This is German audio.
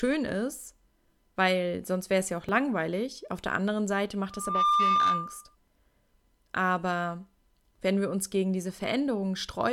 schön ist, weil sonst wäre es ja auch langweilig. Auf der anderen Seite macht das aber auch vielen Angst. Aber wenn wir uns gegen diese Veränderungen sträuben